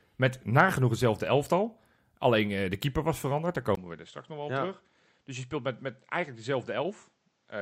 Met nagenoeg hetzelfde elftal. Alleen eh, de keeper was veranderd, daar komen we er straks nog wel op terug. Dus je speelt met, met eigenlijk dezelfde elf. Eh,